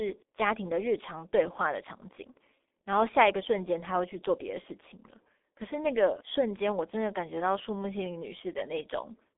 是家庭的日常对话的场景。然后下一个瞬间，他又去做别的事情了。可是那个瞬间，我真的感觉到树木心灵女士的那种